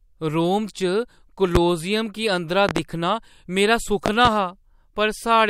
रोम च कोलोसियम गी अंदरा दिक्खना मेरा सुखना हा पर साढ़े